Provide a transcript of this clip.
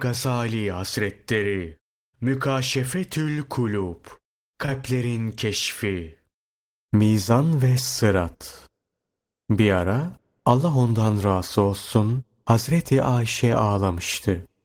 Gazali Hazretleri Mükaşefetül Kulub Kalplerin Keşfi Mizan ve Sırat Bir ara Allah ondan razı olsun Hazreti Ayşe ağlamıştı.